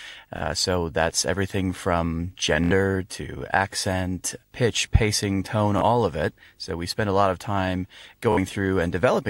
Uh, so that's everything from gender to accent, pitch, pacing, tone, all of it. So we spend a lot of time going through and developing